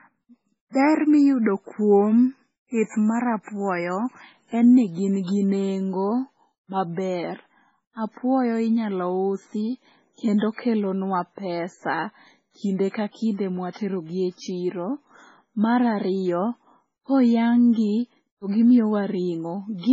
Ber miyudo kuom pith mar apuoyo en ni gin gi nengo maber. Apuoyo inyalo usi kendo kelonwa pesa kinde ka kinde mwaterogi e chiro. Mar ariyo, koyang'gi to gimiyowa ring'o, gin